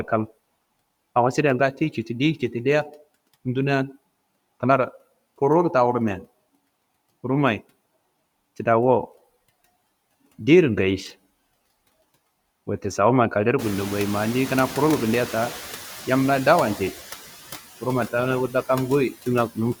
kal, awo sida ngayi tiyi cidili, cidilia ndunan klaro kuruwur tawirmia, krumayi cidawo dero ngayi. Wette safumayi kalewuro gundo mayi maa ni kuruwur guliya ta yam layi dawa njei. Kruma taa wolla kam nguwu cunga krum,